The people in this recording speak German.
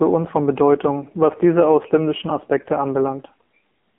uns von Bedeutung, was diese ausländischen Aspekte anbelangt.